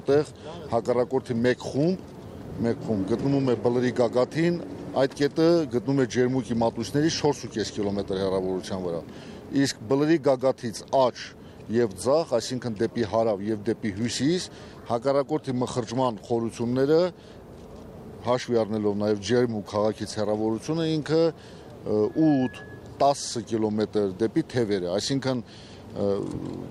որտեղ հակառակորդի մեկ խումբ մեկ խումբ գտնվում է բլրի գագաթին, այդ կետը գտնում է Ջերմուկի մատուցների 4.5 կիլոմետր հեռավորության վրա։ Իսկ բլրի գագաթից աճ եւ ցախ, այսինքն դեպի հարավ եւ դեպի հյուսիս, հակառակորդի մխրճման խորությունները հաշվի առնելով նաեւ ջերմ ու քաղաքից հեռավորությունը ինքը 8-10 կիլոմետր դեպի թևերը, այսինքն